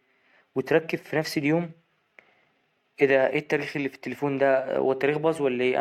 واتركب في نفس اليوم؟ ،ايه ده ايه التاريخ اللي في التليفون ده؟ هو التاريخ باظ ولا ايه؟